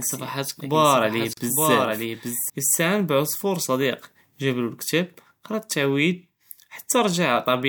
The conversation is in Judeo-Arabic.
אלעקסיה, לקין אלספחות כבאר עליו בזאף, איסתעאן בעצפור סדיק ג'אבלו לכתאב, קרא אלתעוויז, חתא רג'ע טבעי,